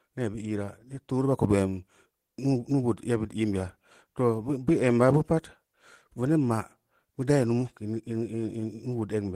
nee bu ii ra, neb tooruba ko bu em nuu-bood yebid i’n beya. Too, bu em abu pad veneb ma’ bii dayi mama keu in nuu bood egn